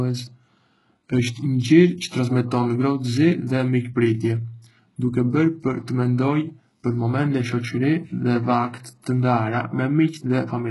Është një ngjyrë çë transmeton ngrohtësi dhe mikpritje, duke bërë të mendoj për momente shoçërie dhe vakte të ndara me miq dhe